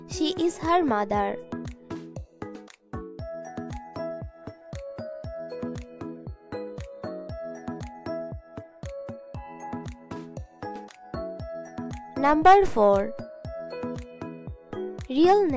She is her mother. Number four real